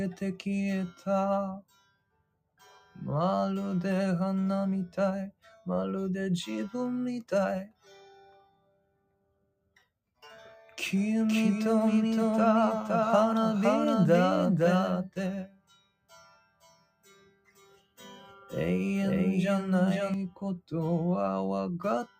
て消えたまるで花みたいまるで自分みたい君と見た花火だって永遠じゃないことは分かっ